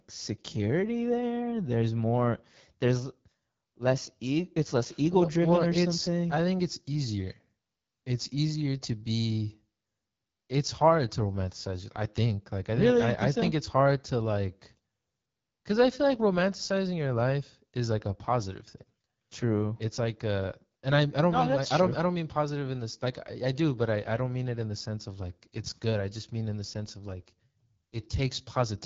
security there? There's more. There's less. E- it's less ego driven well, well, or something. I think it's easier. It's easier to be. It's hard to romanticize. I think. Like I think. Really? I, think, I so? think it's hard to like. Because I feel like romanticizing your life is like a positive thing. True. It's like a and I, I don't no, mean like, I don't I don't mean positive in this like I, I do, but I, I don't mean it in the sense of like it's good. I just mean in the sense of like it takes positivity